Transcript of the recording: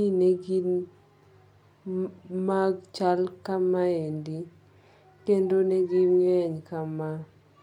ni negin machal kamaendi kendo ne gi ng'eny kama.